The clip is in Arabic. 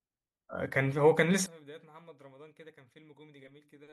آه، كان هو كان لسه في بدايات محمد رمضان كده كان فيلم كوميدي جميل كده